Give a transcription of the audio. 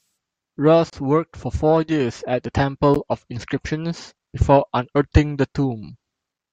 Ruz worked for four years at the Temple of Inscriptions before unearthing the tomb.